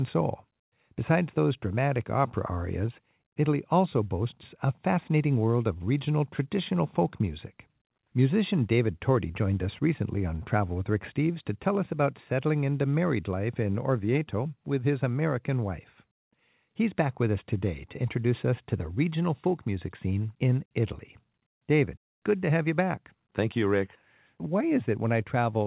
soul. Besides those dramatic opera arias, Italy also boasts a fascinating world of regional traditional folk music. Musician David Tordi joined us recently on Travel with Rick Steves to tell us about settling into married life in Orvieto with his American wife. He's back with us today to introduce us to the regional folk music scene in Italy. David, good to have you back. Thank you, Rick. Why is it when I travel